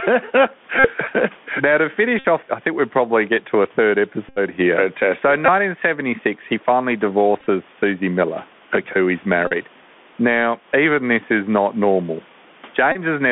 now, to finish off, I think we will probably get to a third episode here. Fantastic. So, 1976, he finally divorces Susie Miller, okay. who he's married. Now, even this is not normal. James is